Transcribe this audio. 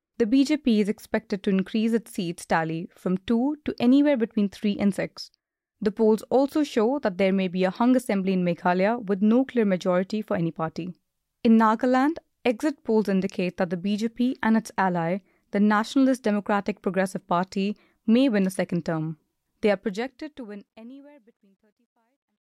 The BJP is expected to increase its seats tally from 2 to anywhere between 3 and 6. The polls also show that there may be a hung assembly in Meghalaya with no clear majority for any party. In Nagaland, exit polls indicate that the BJP and its ally, the Nationalist Democratic Progressive Party, may win a second term. They are projected to win anywhere between 35 and